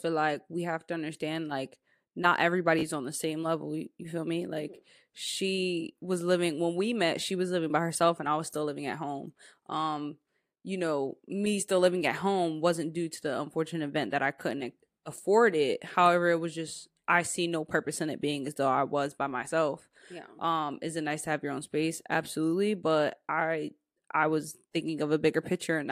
feel like we have to understand like not everybody's on the same level. You, you feel me? Like mm. she was living when we met, she was living by herself, and I was still living at home. Um, you know, me still living at home wasn't due to the unfortunate event that I couldn't afford it. However, it was just I see no purpose in it being as though I was by myself. Yeah. Um, is it nice to have your own space? Absolutely. But I I was thinking of a bigger picture and